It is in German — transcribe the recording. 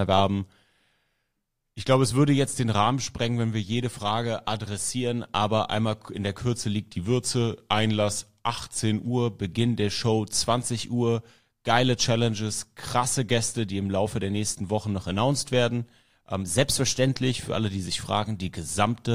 erwerben. Ich glaube, es würde jetzt den Rahmen sprengen, wenn wir jede Frage adressieren, aber einmal in der Kürze liegt die Würze. Einlass 18 Uhr, Beginn der Show 20 Uhr geile Challenges, krasse Gäste, die im Laufe der nächsten Wochen noch announced werden. Ähm, selbstverständlich, für alle, die sich fragen, die gesamte